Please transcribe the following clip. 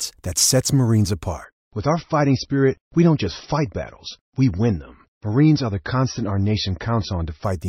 that sets Marines apart. With our fighting spirit, we don't just fight battles, we win them. Marines are the constant our nation counts on to fight the